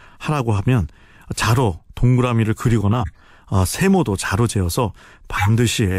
하라고 하면 자로 동그라미를 그리거나 어, 세모도 자로 재어서 반드시